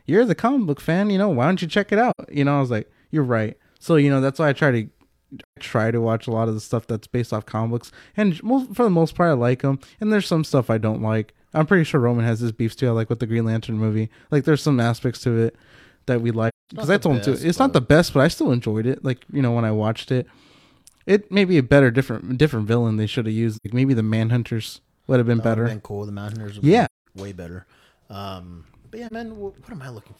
you're the comic book fan. You know, why don't you check it out? You know, I was like, you're right. So you know, that's why I try to try to watch a lot of the stuff that's based off comic books, and most, for the most part, I like them. And there's some stuff I don't like. I'm pretty sure Roman has his beefs too. I like with the Green Lantern movie. Like there's some aspects to it that we liked because I told best, him to. It's but... not the best, but I still enjoyed it. Like you know when I watched it, it may be a better different different villain they should have used. Like maybe the Manhunters would have been that better. Been cool. The Manhunters. Yeah. way better. Um, but yeah, man, what, what, am I looking